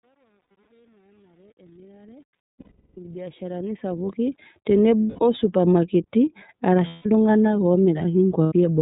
Ore nkititoi naanare emirare irbiasharani sapuki tenebo oo supermaketi arashu iltung'ana omiraki nkwapi